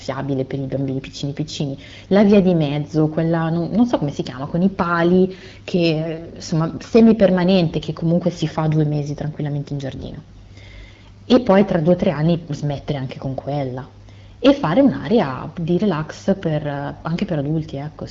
gonfiabile per i bambini piccini piccini, la via di mezzo, quella non, non so come si chiama, con i pali, che eh, insomma semipermanente, che comunque si fa due mesi tranquillamente in giardino e poi tra due o tre anni smettere anche con quella e fare un'area di relax per- anche per adulti, ecco